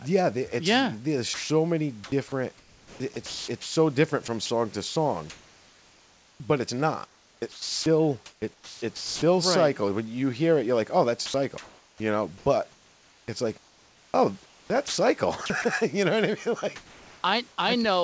Yeah, yeah. There's so many different. It's it's so different from song to song, but it's not. It's still it's it's still right. cycle. When you hear it, you're like, oh, that's cycle you know, but it's like, oh, that cycle. you know what I mean? Like I I know